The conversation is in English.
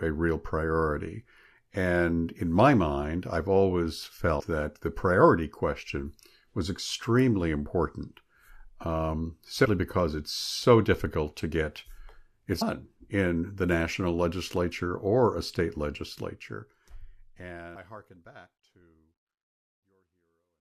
a real priority? And in my mind, I've always felt that the priority question was extremely important um, simply because it's so difficult to get it's done in the national legislature or a state legislature. And I hearken back to your hero